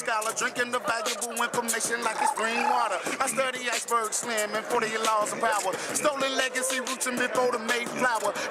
scholar, drinking the valuable information like it's green water. I study iceberg slim and 40 laws of power. Stolen legacy roots and before the Mayflower.